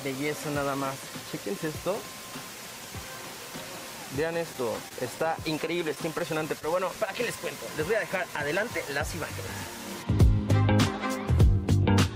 belleza nada más. Chequense esto. Vean esto. Está increíble, está impresionante. Pero bueno, ¿para qué les cuento? Les voy a dejar adelante las imágenes.